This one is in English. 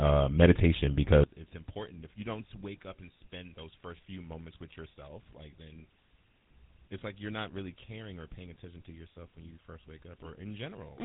uh, meditation because it's important. If you don't wake up and spend those first few moments with yourself, like then it's like you're not really caring or paying attention to yourself when you first wake up, or in general.